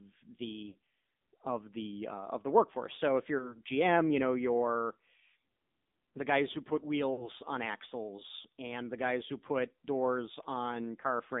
the of the uh, of the workforce. So if you're GM, you know you're the guys who put wheels on axles and the guys who put doors on car